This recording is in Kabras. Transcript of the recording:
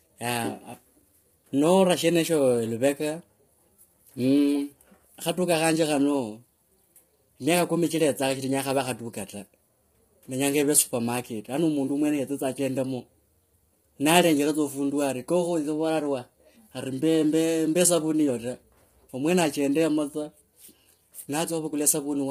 nora shenesho luveka mmh khatuka khanje khano. Miaka kumi chiletsanga nenya khave khaduka nenyanga eve supamarket yaani mundu mwene yetse tsa achendemo nalenjera tsa otundu arii kokhuvola ari waah mbe esavuni eyo ta omwene achendemo tsa natsia